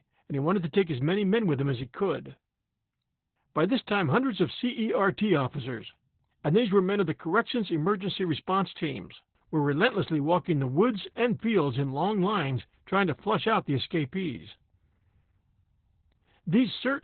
and he wanted to take as many men with him as he could. By this time, hundreds of CERT officers, and these were men of the Corrections Emergency Response Teams, were relentlessly walking the woods and fields in long lines trying to flush out the escapees. These CERT